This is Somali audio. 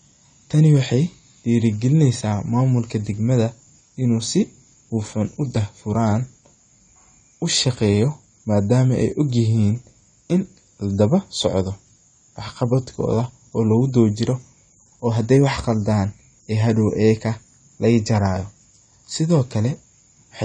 tani waxeey diiri galineysa maamulka deeganka inuu si hufan udaah furaan u shaqeeyo madama aay og yihiin in ladaba socdo wax qabadkooda oo lagu daba jiro oo hadeey wax qaladaan aay hadoow ayaga laga jaraayo, sido kale waxeey